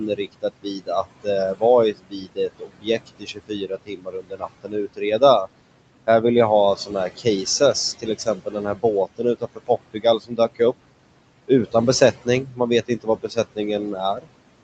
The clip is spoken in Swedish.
inriktat vid att eh, vara vid ett objekt i 24 timmar under natten och utreda. Här vill jag ha sådana här cases, till exempel den här båten utanför Portugal som dök upp utan besättning, man vet inte vad besättningen är.